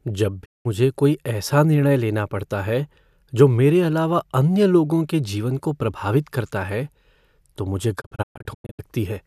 जब मुझे कोई ऐसा निर्णय लेना पड़ता है जो मेरे अलावा अन्य लोगों के जीवन को प्रभावित करता है तो मुझे घबराहट होने लगती है।